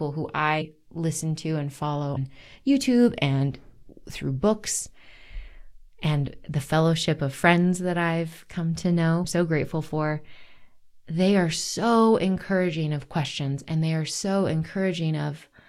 who I listen to and follow on YouTube and through books and the fellowship of friends that I've come to know, so grateful for, they are so encouraging of questions and they are so encouraging of